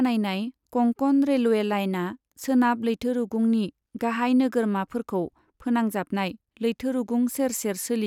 बानायनाय कंकण रेलवे लाइनआ सोनाब लैथोरुगुंनि गाहाय नोगोरमाफोरखौ फोनांजाबनाय लैथोरुगुं सेर सेर सोलियो।